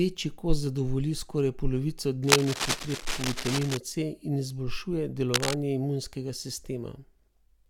Večji kos zadovolji skoraj polovico dnevnih potreb po vitaminu C in izboljšuje delovanje imunskega sistema.